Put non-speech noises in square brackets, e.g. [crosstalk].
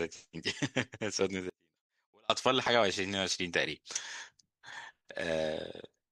36 دي [laughs] 32 والاطفال حاجه و20 22 تقريبا آه